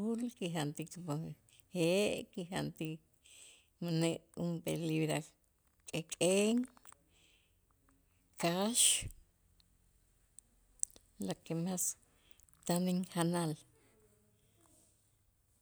kijantik tu b'a je', kijantik une' junp'ee libra k'ek'en, kax, la que mas tan injanal.